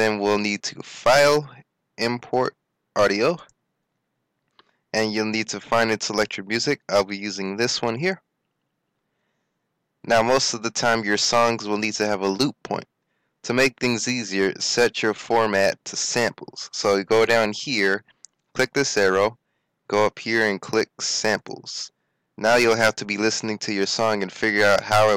then we'll need to File, Import Audio, and you'll need to find and select your music. I'll be using this one here. Now, most of the time, your songs will need to have a loop point. To make things easier, set your format to samples. So you go down here, click this arrow, go up here and click samples. Now you'll have to be listening to your song and figure out how